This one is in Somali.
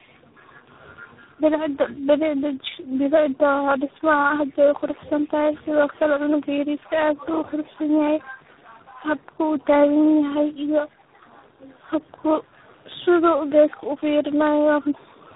bilicda dismaha way quruxsatahay sidaa okle cunka yarista aad ayu uquruxsanyahy, hada baa utaganyahay iyo xabka sidu gaska ufirnayoh,